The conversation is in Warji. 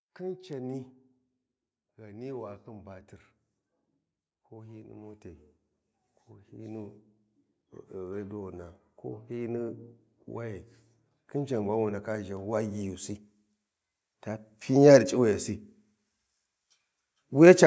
khin cani Ghani wa khin batin ko hyini motai ko hyi ni rediyona ko hyini wayai khin can ba wu ndaka zha wa ghighusi ta piya di c’iviyasi wuya ca